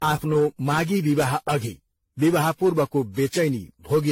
आफ्नो मागी विवाहअघि विवाहपूर्वको बेचैनी भोगी